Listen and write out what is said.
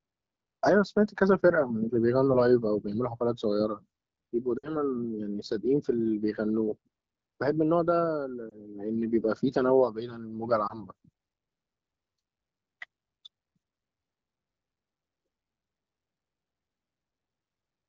أيوة سمعت كذا فرقة من اللي بيغنوا لايف أو بيعملوا حفلات صغيرة بيبقوا دايما يعني صادقين في اللي بيغنوه بحب النوع ده ل- لأن بيبقى فيه تنوع بعيد عن الموجة العامة